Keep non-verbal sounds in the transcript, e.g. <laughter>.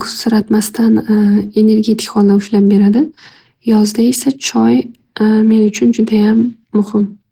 uyqusiratmasdan <hesitation> energetik holda ushlab beradi. Yozda esa choy <hesitation> men uchun judayam muhim.